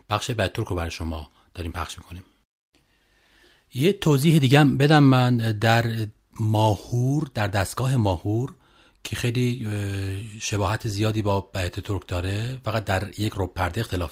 بخش بیت ترک رو برای شما داریم پخش میکنیم یه توضیح دیگه بدم من در ماهور در دستگاه ماهور که خیلی شباهت زیادی با بیت ترک داره فقط در یک رو پرده اختلاف